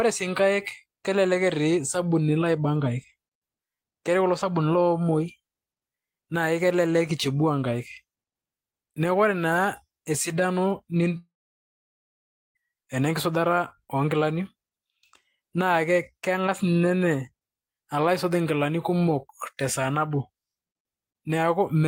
Ore sii nkaik, kelelek etii sabunini oiba nkaik, keetai kulo sabunini loo omoi naa kelelek ichubua nkaik. Neeku ore naa esidani enenkisujata onkilani naa keng'as ninye alo aisuj inkilani kumok tee saa nabo, neeku